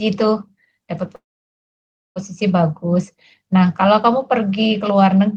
itu, dapat posisi bagus. Nah, kalau kamu pergi ke luar negeri